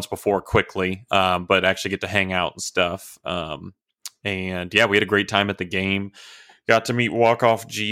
before quickly, um, but actually get to hang out and stuff. Um, and yeah, we had a great time at the game. Got to meet Walk Off